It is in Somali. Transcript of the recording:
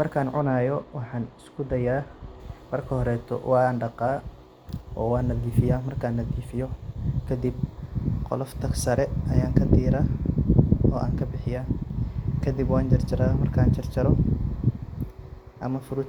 markaan cunaayo waxaan isku dayaa ,marka horreto waan dhaqaa ,oo waan nadifiyaa ,markaan nadifiyo kadib qolofta sare ayaan ka diraa oo aan ka bixiyaa kadib waa jarjaraa .Markaan jarjaro ma fruits